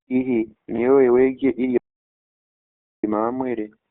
Hihi, nĩ ũĩ wĩgie irio ũgima wa mwĩrĩ?